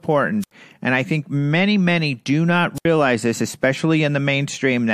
important, and I think many many do not realize this, especially in the mainstream,